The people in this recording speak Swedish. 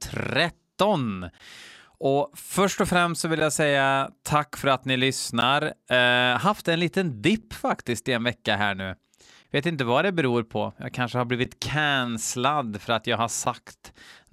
213. Och först och främst så vill jag säga tack för att ni lyssnar. Eh, haft en liten dipp faktiskt i en vecka här nu. Vet inte vad det beror på. Jag kanske har blivit cancellad för att jag har sagt